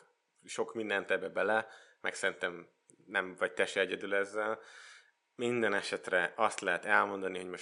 sok mindent ebbe bele, meg szerintem nem vagy te se egyedül ezzel. Minden esetre azt lehet elmondani, hogy most